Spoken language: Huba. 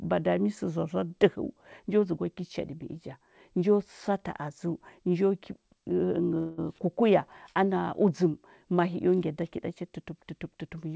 bada mi sɚ zoa-zoa dɚhɚu njo dzɚgwa ki chaɗɚ mili ja nja tsatɚ adzɚu, njo ki kukuya ana udzɚm mali io ngya da kiɗacha tutup, tutup tutup njo